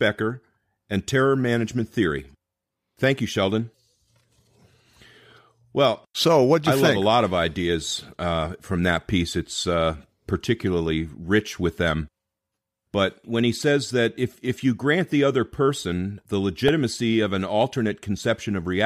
Becker, and terror management theory. Thank you, Sheldon. Well, so what do you I think? love a lot of ideas uh, from that piece. It's uh, particularly rich with them. But when he says that if, if you grant the other person the legitimacy of an alternate conception of